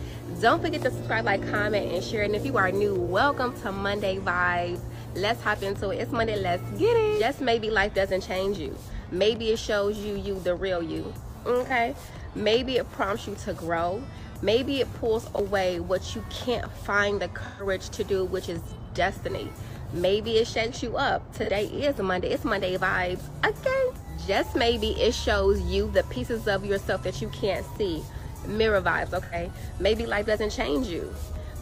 Don't forget to subscribe, like, comment, and share. And if you are new, welcome to Monday vibes. Let's hop into it. It's Monday. Let's get it. Just maybe life doesn't change you. Maybe it shows you you the real you. Okay. Maybe it prompts you to grow. Maybe it pulls away what you can't find the courage to do, which is destiny. Maybe it shakes you up. Today is Monday. It's Monday vibes. Okay just maybe it shows you the pieces of yourself that you can't see mirror vibes okay maybe life doesn't change you